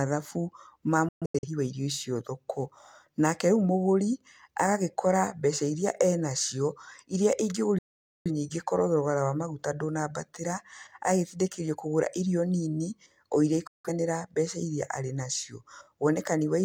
mathabu ma mũrehi wa irio icio thoko. Nake rĩu mũgũri agagĩkora mbeca iria enacio iria ingĩgũrire nyĩngĩ korwo thogora wa maguta ndũnambatĩra, agagĩtindĩkĩrĩrio kũgũra irio nini o iria ikũiganĩra mbeca iria arĩ nacio. Wonekani wa